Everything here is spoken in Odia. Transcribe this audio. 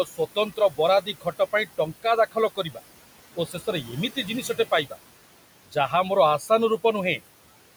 ସ୍ୱତନ୍ତ୍ର ବରାଦୀ ଖଟ ପାଇଁ ଟଙ୍କା ଦାଖଲ କରିବା ଓ ଶେଷରେ ଏମିତି ଜିନିଷଟେ ପାଇବା, ଯାହା ମୋର ଆଶାନୁରୂପ ନୁହେଁ,